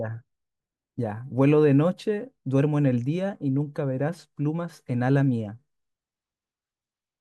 ya, ya. Vuelo de noche, duermo en el día y nunca verás plumas en ala mía.